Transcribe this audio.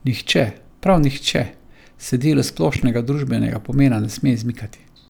Nihče, prav nihče, se delu splošnega družbenega pomena ne sme izmikati.